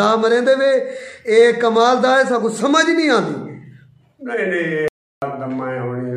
दाम दे वे ये कमाल दा है सा को समझ नहीं आती नहीं नहीं ये बात दम्मा तो होनी